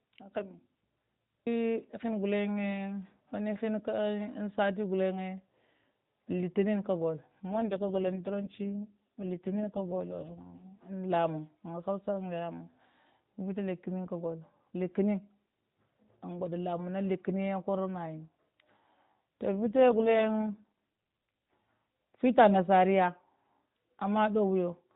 aka lo ɗakana ghluŋəya mana hinakana əm sati ghuvaŋə, litinin kagolo monday ka ga lin turanci litinin kaga in lamuŋ vita likənən ka kogolə əm guɗa lamuŋ na likinən koro nayin vitaya ghluŋ fita nasara ya amma ɗowəyo